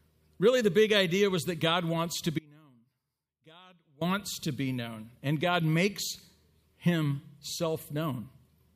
really the big idea was that God wants to be wants to be known, and God makes himself known.